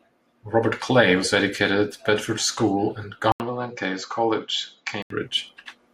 Robert Clay was educated at Bedford School and Gonville and Caius College, Cambridge.